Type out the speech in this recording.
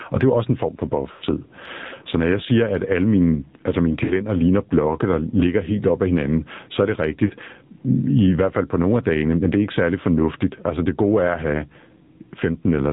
Og det er jo også en form for buffertid. Så når jeg siger, at alle mine, altså min kalender ligner blokke, der ligger helt op ad hinanden, så er det rigtigt. I hvert fald på nogle af dagene, men det er ikke særlig fornuftigt. Altså, det gode er at have 15 eller